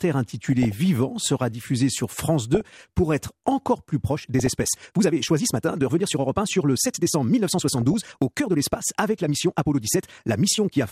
intitulé Vivant sera diffusé sur France 2 pour être encore plus proche des espèces. Vous avez choisi ce matin de revenir sur Europe 1 sur le 7 décembre 1972 au cœur de l'espace avec la mission Apollo 17, la mission qui a